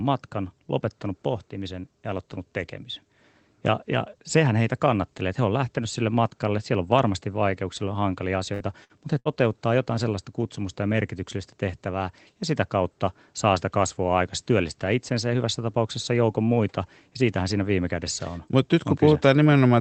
matkan, lopettanut pohtimisen ja aloittanut tekemisen. Ja, ja sehän heitä kannattelee, että he on lähtenyt sille matkalle, siellä on varmasti vaikeuksilla, on hankalia asioita, mutta he toteuttaa jotain sellaista kutsumusta ja merkityksellistä tehtävää ja sitä kautta saa sitä kasvua aikaisemmin, työllistää itsensä ja hyvässä tapauksessa joukon muita ja siitähän siinä viime kädessä on. Mutta nyt kun kyse. puhutaan nimenomaan